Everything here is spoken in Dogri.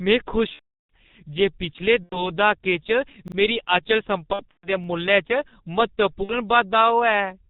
में खुश जे पिछले द्हाकें च मेरी अचल संपत्ति दे मुल्लै च म्हत्तवपूर्ण बाद्धा होआ ऐ।